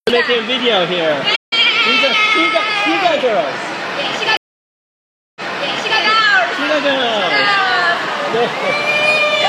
Making a video here. These are Shiga, Shiga girls. Shiga girls. Shiga girls.